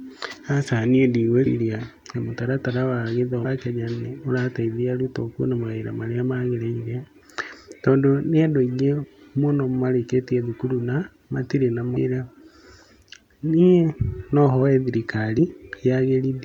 Aca niĩ ndigwĩciria mũtaratara wa gĩthomo wa Kenya nĩ ũrateithia arutwo kuona mawĩra marĩa magĩrĩire, tondũ nĩ andũ aingĩ mũno marĩkĩtie thukuru na matirĩ na mawĩra. Nĩ no hoe thirikari ya gĩrithie